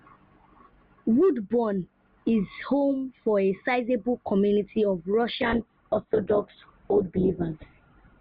Woodburn is home for a sizable community of Russian Orthodox Old Believers.